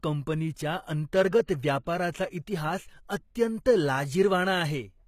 कंपनीच्या अंतर्गत व्यापाराचा इतिहास अत्यंत लाजिरवाणा आहे.